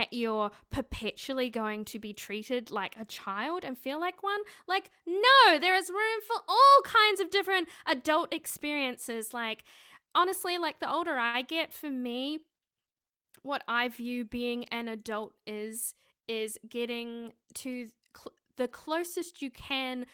that you're perpetually going to be treated like a child and feel like one like no there is room for all kinds of different adult experiences experiences. Like, honestly, like the older I get, for me, what I view being an adult is is getting to cl- the closest you can